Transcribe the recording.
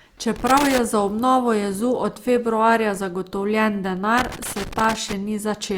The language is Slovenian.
Čeprav je za obnovo jezu od februarja zagotovljen denar, se ta še ni začela.